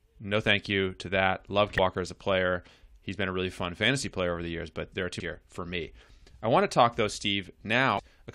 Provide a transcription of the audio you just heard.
no thank you to that. Love Kemba Walker as a player. He's been a really fun fantasy player over the years, but there are too here for me. I want to talk, though, Steve, now a